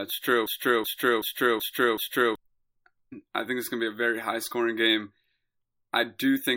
it's true. I think it's going to be a very high scoring game. I do think